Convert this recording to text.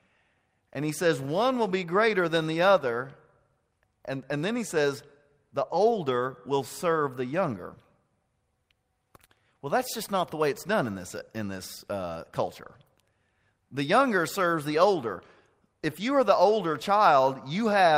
And he says, One will be greater than the other. And, and then he says, The older will serve the younger. Well, that's just not the way it's done in this, in this uh, culture. The younger serves the older. If you are the older child, you have